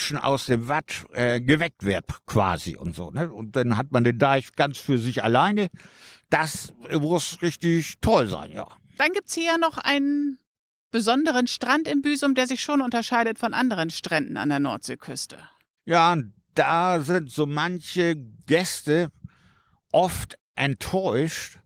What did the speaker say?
aus dem Watt äh, geweckt wird quasi und so. Ne? Und dann hat man den Deich ganz für sich alleine. Das muss richtig toll sein, ja. Dann gibt's hier ja noch einen besonderen Strand in Büsum, der sich schon unterscheidet von anderen Stränden an der Nordseeküste. Ja, da sind so manche Gäste oft enttäuscht,